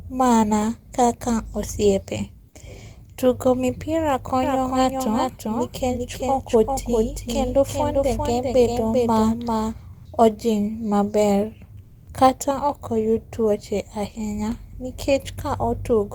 mana kaka osiepe. Tugo mipira konyo ng'ato nikech okoti kendo fuondege bedo maojiny maber, kata okoyud tuoche ahinya nikech ka otugo